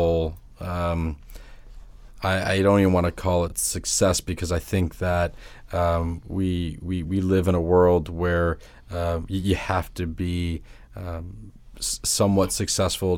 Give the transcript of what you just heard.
whole. Um, I, I don't even want to call it success because I think that um, we we we live in a world where uh, you have to be um, somewhat successful